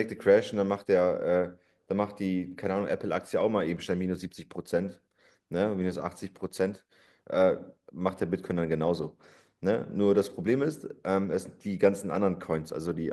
Märkte crashen, dann macht der, äh, dann macht die, keine Ahnung, Apple-Aktie auch mal eben schnell minus 70 Prozent, ne, minus 80 Prozent, äh, macht der Bitcoin dann genauso. Ne? Nur das Problem ist, ähm, es sind die ganzen anderen Coins, also die